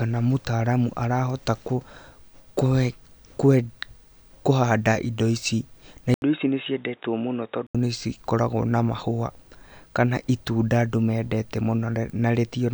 kana mũtaaramu arahota kũhanda indo ici, na indo ici nĩ ciendetwo mũno tondũ nĩ cikoragwo na mahũa kana itunda andũ mendete mũno na